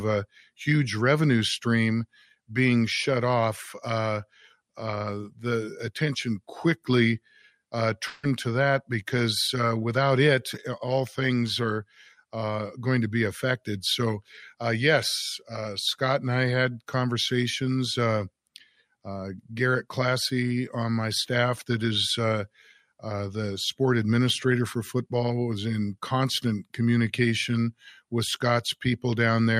a huge revenue stream being shut off, uh, uh, the attention quickly uh, turned to that because uh, without it, all things are uh, going to be affected. So, yes, Scott and I had conversations. Garrett Klassy on my staff that is uh, the sport administrator for football was in constant communication with Scott's people down there,